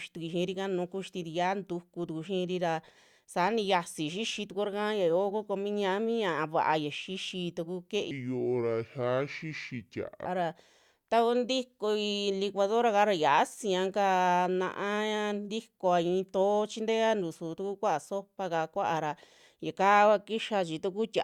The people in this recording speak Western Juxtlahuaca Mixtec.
tukui xiirika, nu'u kuxitui yia'a ntuku tuku xiiri ra saani xiasi xixi tukura kaa, ya yoo comi ñami ña'a va'a ya xixii taku ke'ei yoo ra sa'a xixi tia'ara, takuu ntikoi licuadoraka ra yiasia kaa naa-ña ntikooa i'i too chinteantu su tuku kuaa sopaka kuaa ra yakaa vaa kixa chi takuu